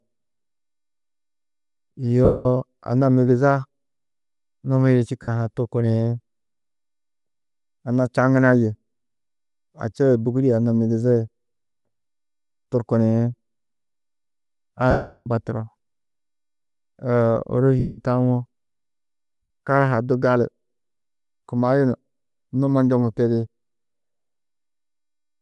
yoo anna migiza numi-ĩ du čîkã ha turkuniĩ, anna čaŋuna yê ača yê bûgude yê anna migiza yê turkuniĩ, ai amba turo. ôrozi-ĩ tawo karaha du gali kumayunu numo njoŋu tedi,